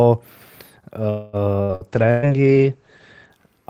tréninky